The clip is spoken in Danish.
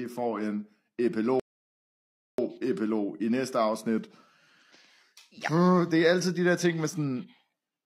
får en epilog, epilog i næste afsnit. Ja. det er altid de der ting med sådan,